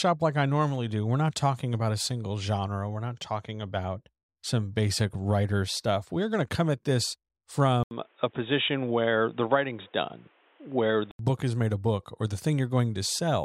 like I normally do. We're not talking about a single genre. We're not talking about some basic writer stuff. We're going to come at this from a position where the writing's done, where the book is made a book or the thing you're going to sell